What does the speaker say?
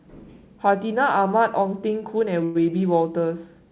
Hartinah Ahmad Ong Teng Koon and Wiebe Wolters